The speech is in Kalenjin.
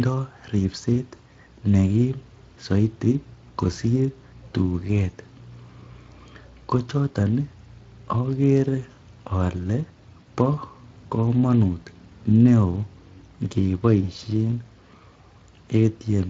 ripset nekim soiti kosir tuket. Kochoton okere ole bo komonut neo ingeboisien ATM